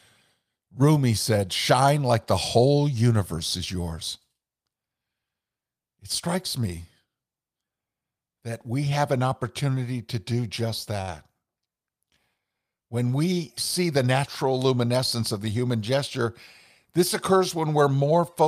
Rumi said, Shine like the whole universe is yours. It strikes me that we have an opportunity to do just that. When we see the natural luminescence of the human gesture, this occurs when we're more